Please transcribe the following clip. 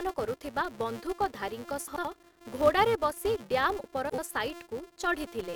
କରୁଥିବା ବନ୍ଧୁକ ଧାରୀଙ୍କ ସହ ଘୋଡାରେ ବସି ଡ୍ୟାମ ଉପର ସାଇଟକୁ ଚଢିଥିଲେ